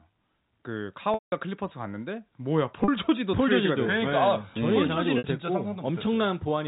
그 카와이가 클리퍼스 갔는데 뭐야 폴 조지도 폴 조지가 됐어. 그러니까 네. 아, 폴 네. 조지는 진짜 상상도 못했어 엄청난